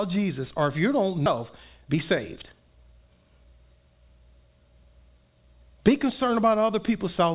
Jesus, or if you don't yourself, be saved. Be concerned about other people's